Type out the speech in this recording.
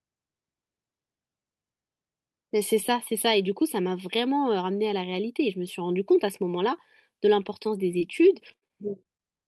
mais c'est ça, c'est ça. Et du coup, ça m'a vraiment euh, ramenée à la réalité. Et je me suis rendu compte à ce moment-là de l'importance des études. de